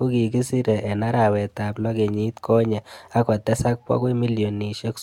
kokikisire en arawetab loo kenyit konye akotesak bokoi milionisiek